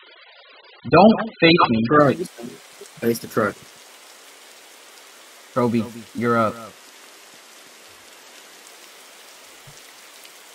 Don't face me. Face the truck. Proby, you're up.